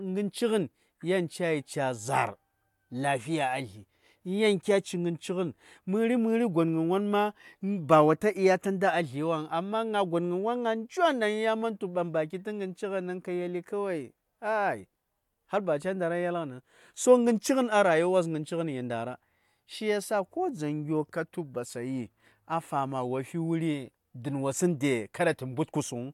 gəncigəni, yan kya cigən cigən cigən ko məri məri gon ba ta figən gətəŋ, amma yan kya ci gən ka yeli hart ba ca ndar yell gəŋ shiyasa basayi fama wos dənwos kada tə mbut kusuŋ